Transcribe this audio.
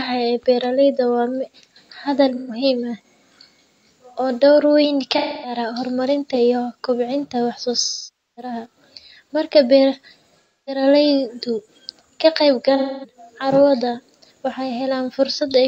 ee beraleyda waa madal muhiim ah oo door weyn ka horumarinta iyo kobcinta wax soo beeraha. Marka beeraleydu ka qayb galaan carwada, waxay helaan fursad ay